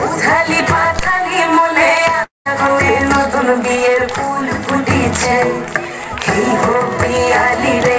উথালি পাথালি